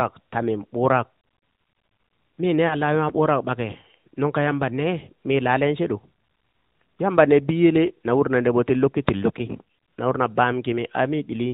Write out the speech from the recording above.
tamin ɓurak, mi neha laa nwa ɓurak ɓake? nuŋ ka Yamba ne mi lale sheɗo? Yamba ne biyele na urna neɓo ti luki ti luki na urna baam kima a mi ɗili